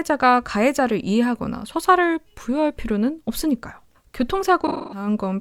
피해자가 가해자를 이해하거나 서사를 부여할 필요는 없으니까요. 교통사고를 당한 건